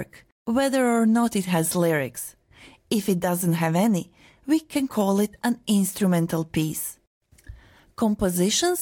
work, whether or not it has lyrics. If it doesn't have any, we can call it an instrumental piece. Compositions